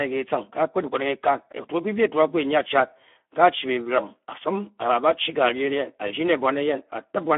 ke e-chin e'byi etu kaku nyi a'chat ka'chi byirim a'sim a'bachi garri eyen a'ryi ne'bwan eyen. a'tim bwan